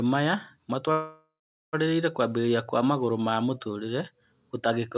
maya matũarĩrĩire kũambĩrĩria kwa Magũrũ ma Mũtũrĩre - gũtangĩkĩrwo